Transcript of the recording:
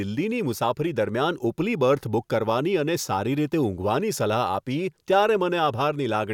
દિલ્હીની મુસાફરી દરમિયાન ઉપલી બર્થ બુક કરવાની અને સારી રીતે ઊંઘવાની સલાહ આપી ત્યારે મને આભારની લાગણી